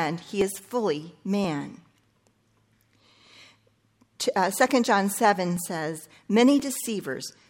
he is fully man. 2 uh, John 7 says, Many deceivers